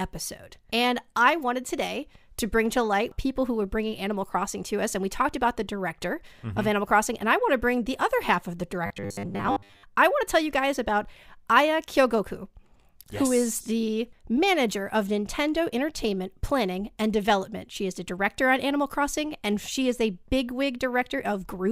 episode. And I wanted today to bring to light people who were bringing Animal Crossing to us. And we talked about the director mm-hmm. of Animal Crossing. And I want to bring the other half of the directors in now. I want to tell you guys about Aya Kyogoku. Yes. who is the manager of Nintendo Entertainment Planning and Development. She is the director on Animal Crossing, and she is a bigwig director of Group